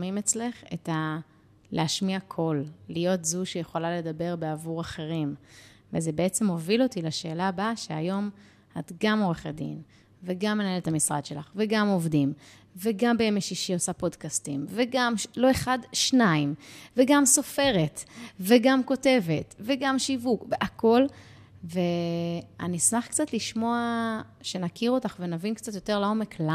אצלך את ה... להשמיע קול, להיות זו שיכולה לדבר בעבור אחרים. וזה בעצם הוביל אותי לשאלה הבאה, שהיום את גם עורכת דין, וגם מנהלת המשרד שלך, וגם עובדים, וגם בימי שישי עושה פודקאסטים, וגם, לא אחד, שניים, וגם סופרת, וגם כותבת, וגם שיווק, והכול. ואני אשמח קצת לשמוע, שנכיר אותך ונבין קצת יותר לעומק